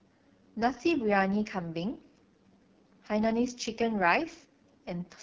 Nasi Briyani Kambing Hainanese Chicken Rice and